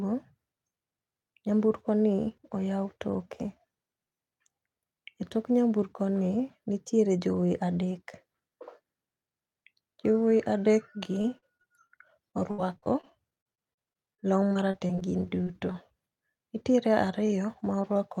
naymburkoni oyaw toke. E tok nyamburkoni nitiere jowuoyi adek, yowuoyi adekgi orwako long marateng' gin duto. Nitiere ariyo ma orwako